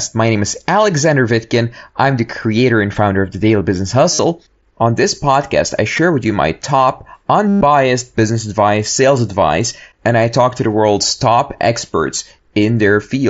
My name is Alexander Vitkin. I'm the creator and founder of the Daily Business Hustle. On this podcast, I share with you my top unbiased business advice, sales advice, and I talk to the world's top experts in their fields